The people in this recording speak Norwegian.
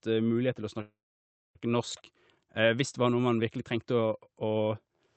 mulighet til å snakke norsk hvis det var noe man virkelig trengte å å